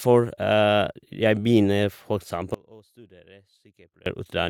Derfor jeg begynner for eksempel sykepleierutdanning